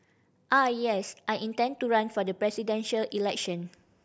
ah yes I intend to run for the Presidential Election